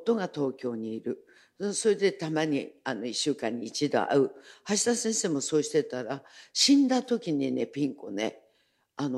が東京にいるそれでたまにあの1週間に一度会う橋田先生もそうしてたら死んだ時にねピン子ねあ